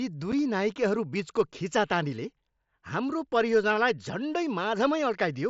यी दुई नाइकेहरू बिचको खिचातानीले हाम्रो परियोजनालाई झन्डै माझमै अड्काइदियो।